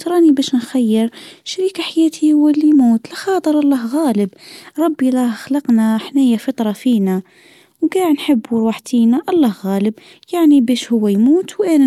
راني باش نخير شريت حياتي هو لي يموت الخاطر الله غالب ربي راه خلقنا حنايا فطرة فينا وكاع نحبو روحتينا الله غالب يعني باش هو يموت وأنا